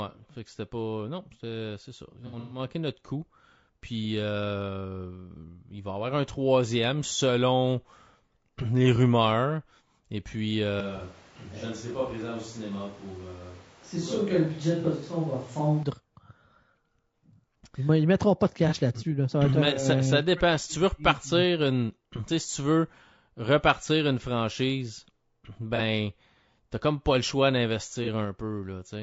Ouais, fait que c'était pas. Non, c'est ça. On a manqué notre coup. Puis euh, il va y avoir un troisième selon les rumeurs. Et puis euh, je ne serai pas présent au cinéma pour. Euh, c'est sûr que le budget de production va fondre. Ils mettront pas de cash là-dessus. Là. Ça, dépend. Si tu veux repartir une. Tu sais, si tu veux repartir une franchise, ben, t'as comme pas le choix d'investir un peu, là, tu sais.